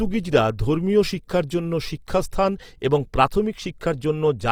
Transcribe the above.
পর্তুগিজরা ধর্মীয় শিক্ষার জন্য শিক্ষাস্থান এবং প্রাথমিক শিক্ষার জন্য